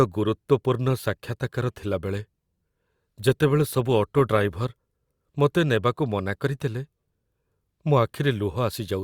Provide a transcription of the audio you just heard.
ଗୁରୁତ୍ୱପୂର୍ଣ୍ଣ ସାକ୍ଷାତକାର ଥିଲାବେଳେ, ଯେତେବେଳେ ସବୁ ଅଟୋ ଡ୍ରାଇଭର ମୋତେ ନେବାକୁ ମନା କରିଦେଲେ ମୋ ଆଖିରେ ଲୁହ ଆସି